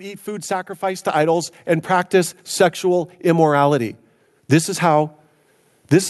eat food sacrificed to idols and practice sexual immorality. This is how this